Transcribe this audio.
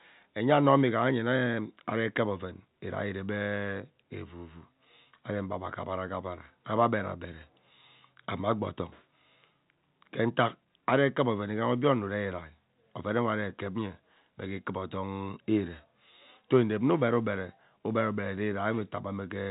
enya ano mme ighaha nyenaa aree ikep oven iri ireebeee evuvu arembe agbe aghabara aghabara agbere agbere anima gbo odong ke utak aree ikep oven egha obie ono uree irai ovenewe are ekep nye mgbe gee ikuva odongnu iree so inep mme ugbere ugbere, ugbere ugbere, ree rai nnwe itaghame